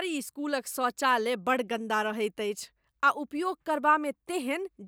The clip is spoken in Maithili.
स्कूलक शौचालय बड़ गन्दा रहैत अछि आ उपयोग करबामे तेहन